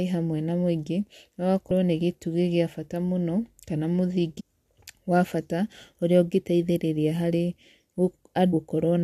hamwe na mũingĩ ũgakorwo nĩ gĩtugĩ gĩa bata mũno, kana mũthingi wa bata ũrĩa ũngĩteithĩriria harĩ andũ gũkorwo na